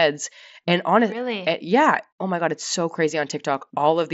heads. And honestly, really? Eh, yeah. Oh my God, it's so crazy on TikTok. All of